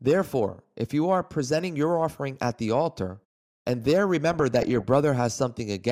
Therefore, if you are presenting your offering at the altar, and there remember that your brother has something